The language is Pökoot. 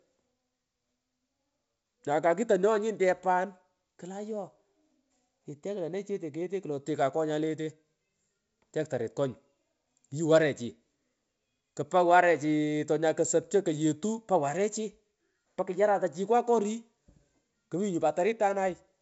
ngalan pich nyakakitoreo nyinte pan i klo ayoo kitech lo ne chichete kogete klo otekan konyan inyete tek tarit konyi, yuu warechi kpang warechi iii tonyay kosopcho kwetugh pa warechi pa kuyarata chikwa korii kmi nyu pat taritanay